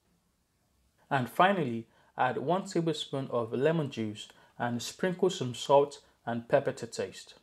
And finally, add 1 tablespoon of lemon juice and sprinkle some salt and pepper to taste.